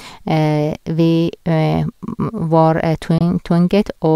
Vi var tvung tvunget å...